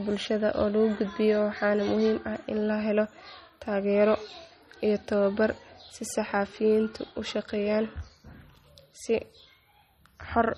bulshada loo gudbiyo waxaana muhiim ah in la helo taageero iyo tababar si saxafiyiintu ugu shaqeeyaan si xor